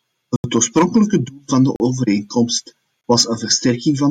Het oorspronkelijke doel van de overeenkomst was een versterking van